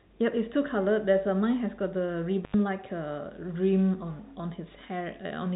yup it's two colour there's a mine has got the ribbon like uh rim on on his hair on